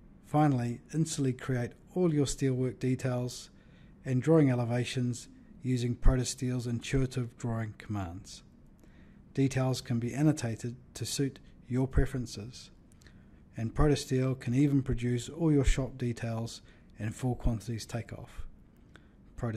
Finally, instantly create all your steelwork details and drawing elevations using ProtaSteel's intuitive drawing commands. Details can be annotated to suit your preferences, and ProtaSteel can even produce all your shop details and full quantities takeoff.